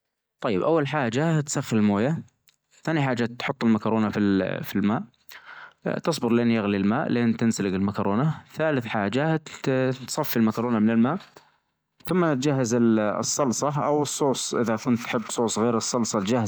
رغم إنه كان يشوف كل شيء في الليل، إلا أنه كان يهرب من الزوايا المظلمة ويخاف يختفي فيها. قرر الشبح في يوم من الأيام إنه يواجه خوفه، ودخل أعمق مكان في الظلام وبمجرد ما دخل، اكتشف إنه كان مجرد